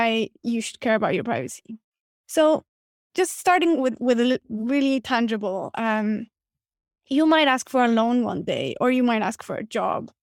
you should care about your privacy. So just starting with with a really tangible um, you might ask for a loan one day or you might ask for a job